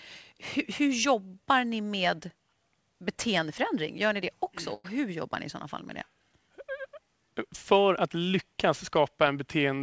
Hur, hur jobbar ni med beteendeförändring? Gör ni det också mm. och hur jobbar ni i sådana fall med det? för att lyckas skapa en